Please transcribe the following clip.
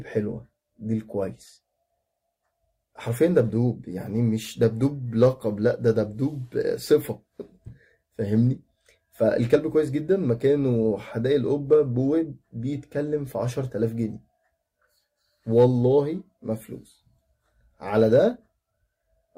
حلوه دي الكويس حرفيا دبدوب يعني مش دبدوب لقب لا ده دبدوب صفه فاهمني فالكلب كويس جدا مكانه حدائق القبه بويب بيتكلم في تلاف جنيه والله ما فلوس على ده